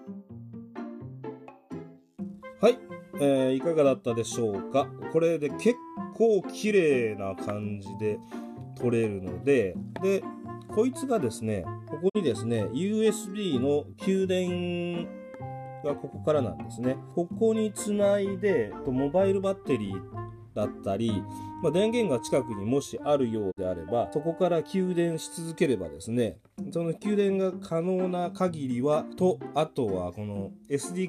はい、えー、いかがだったでしょうかこれで結構綺麗な感じで取れるので、で、こいつがですね、ここにですね、USB の給電がここからなんですね。ここにつないで、モバイルバッテリーだったり、まあ、電源が近くにもしあるよであれば、そこから給電し続ければですね、その給電が可能な限りは、と、あとはこの SD